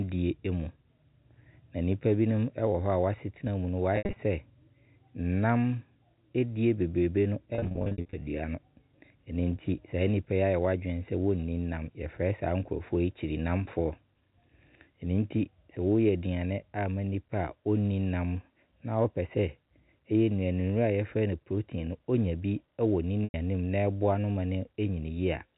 die mu. Nipa binom wɔ hɔ a w'asetena mu no, wayɛ sɛ nnam die bebree no mmoa nipadua no, ɛno nti saa nipa yi ayɛ wadwene sɛ wɔnni nnam. Yɛfrɛ saa nnkurofɔ yi Kyirinamfoɔ. Ɛno nti sɛ wo yɛ aduane ama nipa a ɔnni nnam na wo pɛ sɛ ɛyɛ nnuanennuro a yɛfrɛ no protein no ɔnya bi wɔ ne nnuane mu na ɛboa no ma no yini yie a,